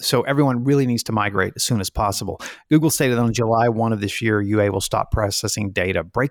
so everyone really needs to migrate as soon as possible. Google stated on July 1 of this year UA will stop processing data. Break